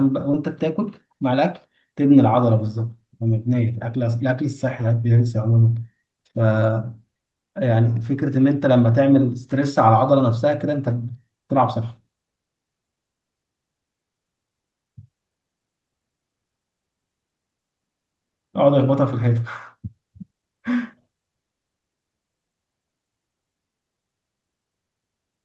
بقى وانت بتاكل مع الاكل تبني العضله بالظبط مبنيه الاكل الاكل الصحي ده بينسى عموما ف يعني فكره ان انت لما تعمل ستريس على العضله نفسها كده انت بتلعب صح اقعد اخبطها في الحيطه